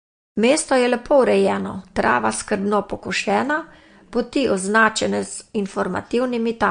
Mesto je lepo urejeno, trava skrbno pokošena, poti označene z informativnimi